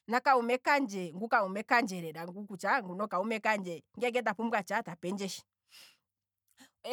nakuume kandje ike lela ngu kutya okuume kandje ngenge nda pumbwa tsha ta pendje shi,